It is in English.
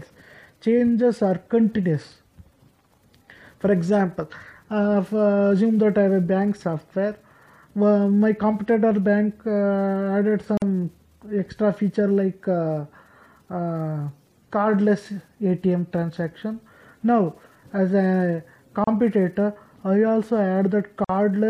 changes are continuous for example uh, assume that i have a bank software uh, my competitor bank uh, added some extra feature like uh, uh, cardless ATM transaction. Now as a competitor I also add that cardless